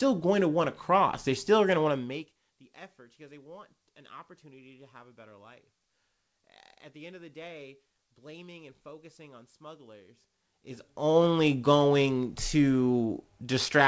going to want to cross. They still are going to want to make the effort because they want an opportunity to have a better life. At the end of the day, blaming and focusing on smugglers is only going to distract